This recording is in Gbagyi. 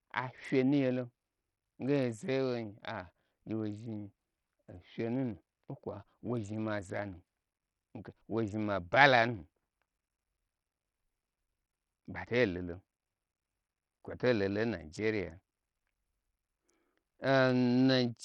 afyenu yelom nge gye zeye n wom a'a gye wo zhni fye nuna kwo kwa wo zhni maz nge wozhni ma balanu ɓa tei lolon kwoto lolon nijeriyam am